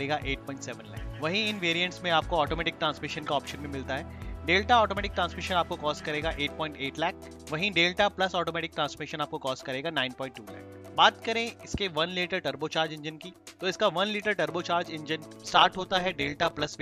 करेगा 8.7 लाख वहीं इन वेरिएंट्स में आपको ऑटोमेटिक ट्रांसमिशन का ऑप्शन भी मिलता है डेल्टा ऑटोमेटिक ट्रांसमिशन आपको कॉस्ट करेगा 8.8 लाख वहीं डेल्टा प्लस ऑटोमेटिक ट्रांसमिशन आपको कॉस्ट करेगा 9.2 लाख बात करें इसके वन लीटर टर्बोचार्ज इंजन की तो इसका one litre turbocharge engine start होता है डेल्टा प्लस